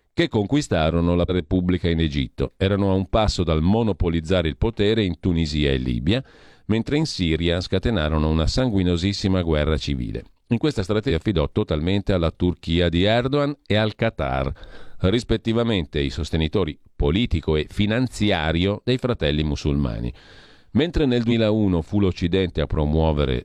che conquistarono la Repubblica in Egitto. Erano a un passo dal monopolizzare il potere in Tunisia e Libia, mentre in Siria scatenarono una sanguinosissima guerra civile. In questa strategia affidò totalmente alla Turchia di Erdogan e al Qatar, rispettivamente i sostenitori politico e finanziario dei fratelli musulmani. Mentre nel 2001 fu l'Occidente a promuovere